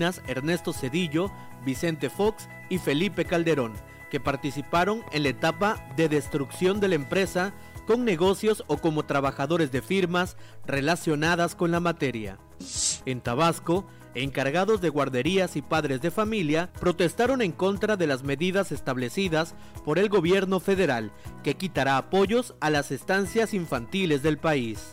Ernesto Cedillo, Vicente Fox y Felipe Calderón, que participaron en la etapa de destrucción de la empresa con negocios o como trabajadores de firmas relacionadas con la materia. En Tabasco, encargados de guarderías y padres de familia protestaron en contra de las medidas establecidas por el gobierno federal, que quitará apoyos a las estancias infantiles del país.